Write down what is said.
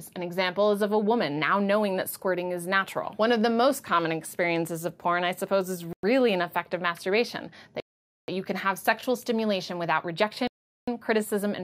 An example is of a woman now knowing that squirting is natural. One of the most common experiences of porn, I suppose, is really an effect of masturbation, that you can have sexual stimulation without rejection, criticism,